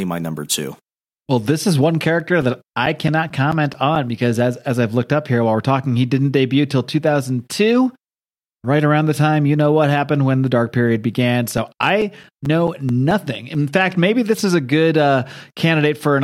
my number 2. Well, this is one character that I cannot comment on because as as I've looked up here while we're talking, he didn't debut till 2002 right around the time you know what happened when the dark period began. So I know nothing. In fact, maybe this is a good uh, candidate for an